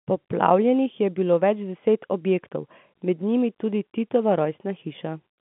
Poplavljenih je bilo več deset objektov, med njimi tudi Titova rojstna hiša.